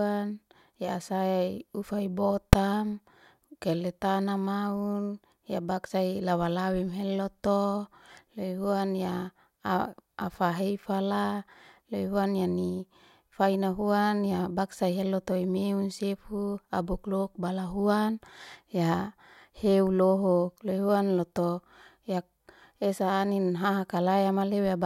huan ya saya ufay botam kele tan maun ebak i lawa lawa him lotu, loy huan ya a- aifa la loy huan ya ni faina huan ya baksa heloy toim meun sefu abuk lok bala huan ya heu lohuk, leu huan lotu yak esa anin hahakala yama leu ya